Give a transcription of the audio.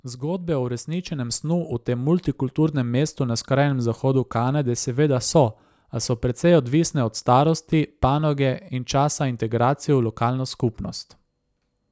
Zgodbe o uresničenem snu v tem multikulturnem mestu na skrajnem zahodu Kanade seveda so, a so precej odvisne od starosti, panoge in časa integracije v lokalno skupnost.